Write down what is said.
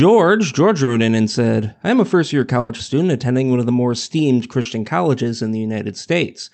George. George wrote in and said, I am a first year college student attending one of the more esteemed Christian colleges in the United States.